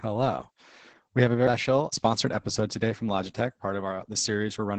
Hello. We have a very special sponsored episode today from Logitech, part of our the series we're running